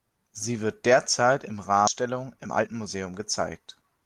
Sie wird derzeit im Rahmen Dauerausstellung im Alten Museum gezeigt.